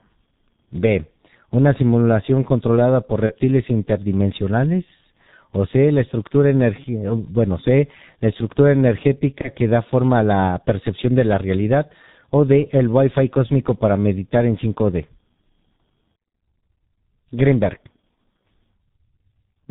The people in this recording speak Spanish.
B. Una simulación controlada por reptiles interdimensionales. O C. La estructura energi- bueno, C. La estructura energética que da forma a la percepción de la realidad. O D. El Wi-Fi cósmico para meditar en cinco d Greenberg.